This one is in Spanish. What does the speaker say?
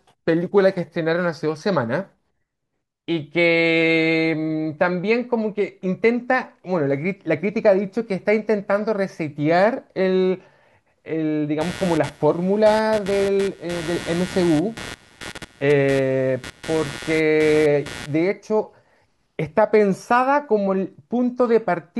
película que estrenaron hace dos semanas y que mm, también como que intenta, bueno, la, cri- la crítica ha dicho que está intentando resetear el, el, digamos, como la fórmula del, eh, del MCU eh, porque de hecho está pensada como el punto de partida